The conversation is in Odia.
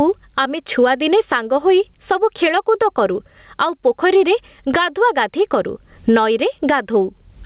ଆମେ ଛୁଆଦିନେ ସାଙ୍ଗ ହୋଇ ସବୁ ଖେଳକୁଦ କରୁ, ଆଉ ପୋଖରୀରେ ଗାଧୁଆଗାଧି କରୁ, ନଈରେ ଗାଧୋଉ ।